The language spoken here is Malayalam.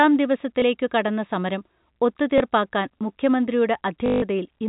ദിവസത്തിലേക്കു കടന്ന സമരം ഒത്തുതീർപ്പാക്കാൻ മുഖ്യമന്ത്രിയുടെ അധ്യക്ഷതയിൽ